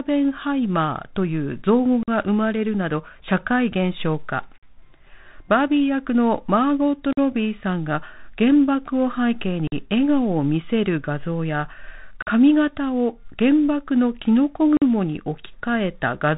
ーベンハイマーという造語が生まれるなど社会現象化バービー役のマーゴット・ロビーさんが原爆を背景に笑顔を見せる画像や髪型を原爆のキノコ雲に置き換えた画